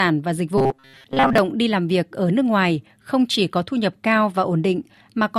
sản và dịch vụ. Lao động đi làm việc ở nước ngoài không chỉ có thu nhập cao và ổn định mà còn